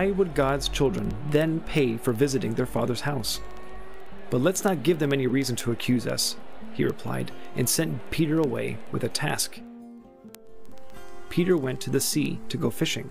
would God's children then pay for visiting their father's house? But let's not give them any reason to accuse us, he replied, and sent Peter away with a task. Peter went to the sea to go fishing.